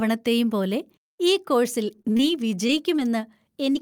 തവണത്തേയും പോലെ ഈ കോഴ്സിൽ നീ വിജയിക്കുമെന്ന് എനിക്ക്